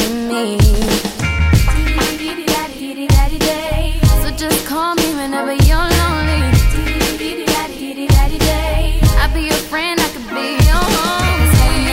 in me? So just call me whenever you're lonely. I'll be your friend, I could be your home. Tell